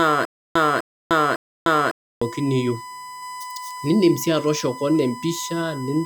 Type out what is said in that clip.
naa pookin niyieu. Niindim sii atoosho keon empisha, nintau